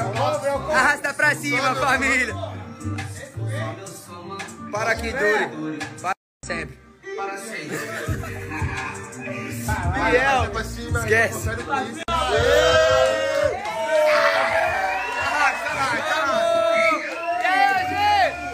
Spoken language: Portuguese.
é Arrasta pra cima, família. Para que dure. Para sempre. Para sempre. Fiel. Esquece.